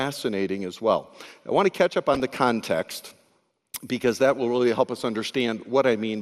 fascinating as well. I want to catch up on the context because that will really help us understand what I mean